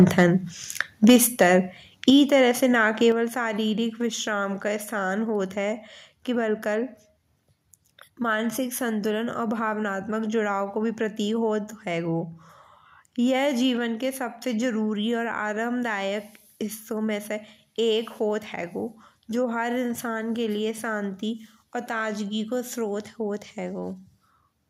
विस्तार ई तरीके से ना केवल शारीरिक विश्राम का स्थान होत है। कि बल्कि मानसिक संतुलन और भावनात्मक जुड़ाव को भी प्रतीक होत हैगो। यह जीवन के सबसे जरूरी और आरामदायक हिस्सों में से एक होत हैगो। जो हर इंसान के लिए शांति और ताजगी को स्रोत होत हैगो।